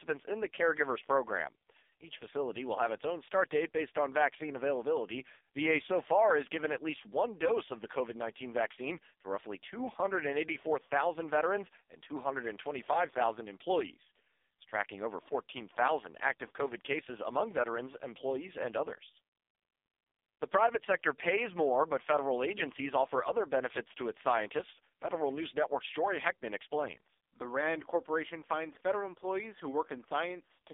in the Caregivers Program. Each facility will have its own start date based on vaccine availability. VA so far has given at least one dose of the COVID 19 vaccine to roughly 284,000 veterans and 225,000 employees. It's tracking over 14,000 active COVID cases among veterans, employees, and others. The private sector pays more, but federal agencies offer other benefits to its scientists. Federal News Network's Jory Heckman explains. The RAND Corporation finds federal employees who work in science,